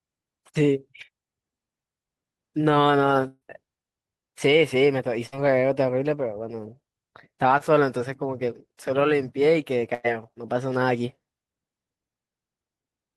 Sí, no, no, Sí, sí, me to- hice un cagadero terrible, pero bueno, estaba solo, entonces como que solo limpié y quedé callado, no pasó nada aquí.